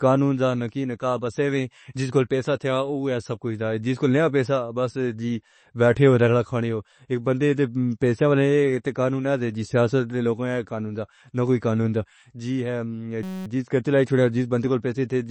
قانون جاں نہ دی نَقاب۔ اَسے بھی جِس کول پیسا ٹھیا اُوے سب کُچھ دا، جِس کول نیں پیسا بس جی بیٹھے دا رکھلا کھانے۔ اوہ اِک بندے دے پیسے ہوݨ تے قانون اے تے سیاست دے لوک ہوئے قانون دے۔ نہ کوئی قانون دا جی، جِس کرتے لائک چھوڑے، جِس بندے کول پیسے ٹھے،